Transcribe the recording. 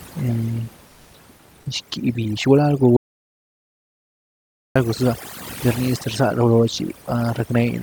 xký’ bix, gulá algo algo zia per ni este rzáld rabá loo raba racknee ni